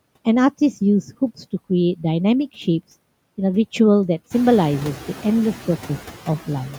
an artiste use hoops to create dynamic shapes in a ritual that symbolises the endless circles of life